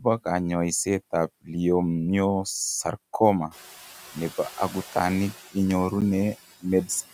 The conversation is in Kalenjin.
kanyoisetab Leiomyosarcoma nebo akutanik inyorune Medscape